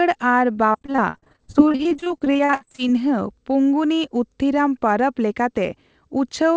ᱟᱨ ᱵᱟᱯᱞᱟ ᱥᱩᱨᱦᱤᱡᱩᱜ ᱨᱮᱭᱟᱜ ᱪᱤᱱᱦᱟᱹ ᱯᱚᱝᱜᱩᱱᱤ ᱩᱛᱷᱛᱷᱤᱨᱚᱢ ᱯᱟᱨᱟᱵᱽ ᱞᱮᱠᱟᱛᱮ ᱩᱪᱷᱟᱹᱱ